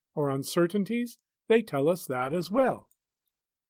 or uncertainties, they tell us that as well.